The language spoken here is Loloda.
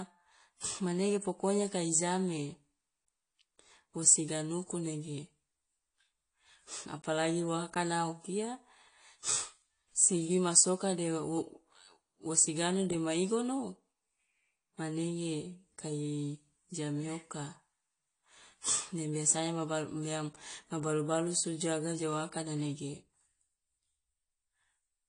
manege pokonya kai jame, wo siganuku nege apalagi wo akana o kia sibi ma soka de wo u wo siganu dema igono manege kai jame oka de biasanya ma balu mia ma balu balusu jaga jo akana nege.